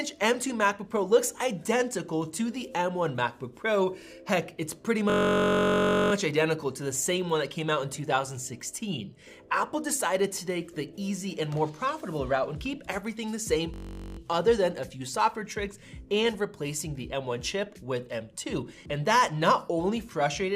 M2 MacBook Pro looks identical to the M1 MacBook Pro. Heck, it's pretty much identical to the same one that came out in 2016. Apple decided to take the easy and more profitable route and keep everything the same other than a few software tricks and replacing the M1 chip with M2. And that not only frustrated